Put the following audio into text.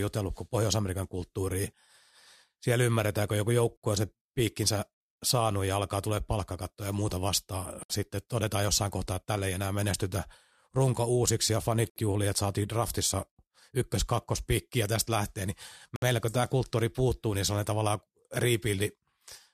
jutellut, kun Pohjois-Amerikan kulttuuri siellä ymmärretään, kun joku joukkue on se piikkinsä saanut ja alkaa tulee palkkakatto ja muuta vastaan. Sitten todetaan jossain kohtaa, että tälle ei enää menestytä runko uusiksi ja fanit juhli, että saatiin draftissa ykkös kakkos ja tästä lähtee, niin meillä kun tämä kulttuuri puuttuu, niin sellainen tavallaan riipilli